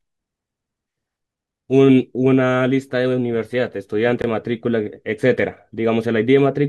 un, una lista de universidad, estudiante, matrícula, etcétera. Digamos, el ID de matrícula